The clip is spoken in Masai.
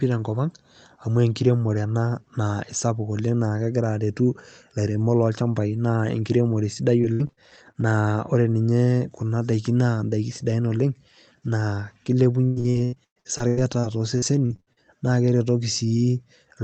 tenkop ang' amu enkiremore ena naa sapuk oleng naa kegira aretu ilairemok loolchambai, naa enkiremore sidai oleng naa ore ninye kuna daiki naa indaiki sidain oleng naa keilepunye sargeta tooseseni naa keretoki sii